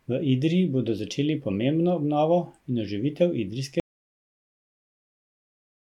V Idriji bodo začeli pomembno obnovo in oživitev idrijske